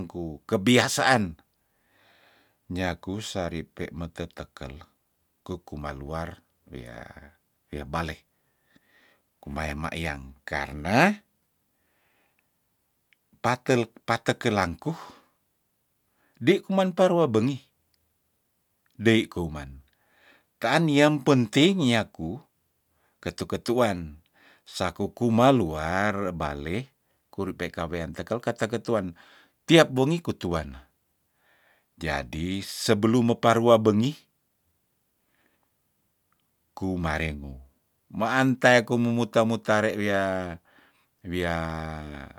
kebiasaan nyaku saripe metetekel kukuma luar yah yabaleh kumaya mayang karna patel patekelangku dei kuman parua bengih dei kuman taan yang penting nyaku ketu ketuan sakou kumaluar bale kuri pe kawean tekel kata ketuan tiap bongi kutuanna jadi sebelum meparua bengih kumarengou maantea kumumuta mutare wiah wiah